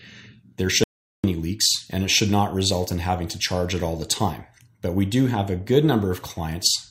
there should any leaks and it should not result in having to charge it all the time. But we do have a good number of clients